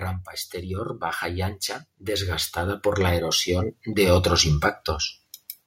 rampa exterior baja y ancha, desgastada por la erosión de otros impactos.